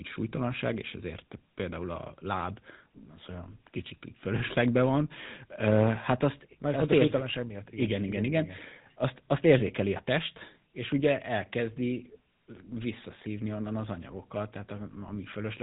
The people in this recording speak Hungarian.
súlytalanság, és ezért például a láb az olyan kicsit úgy fölöslegbe van, uh, hát azt... Már azt a súlytalanság miatt. Igen, igen, igen. igen, igen. igen. Azt, azt érzékeli a test, és ugye elkezdi visszaszívni onnan az anyagokat, tehát ami fölösleges,